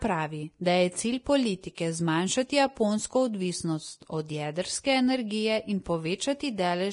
pravi, da je cilj politike zmanjšati japonsko odvisnost od jedrske energije in povečati delež